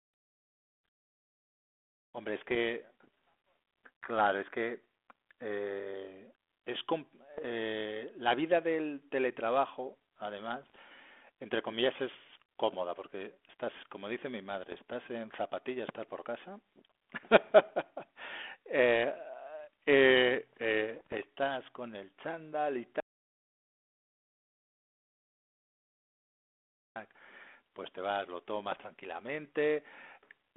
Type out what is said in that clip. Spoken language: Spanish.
Hombre, es que, claro, es que eh, es com- eh, la vida del teletrabajo, además, entre comillas, es cómoda, porque estás, como dice mi madre, estás en zapatillas, estás por casa, eh, eh, eh, estás con el chándal y tal, snack, pues te vas, lo tomas tranquilamente,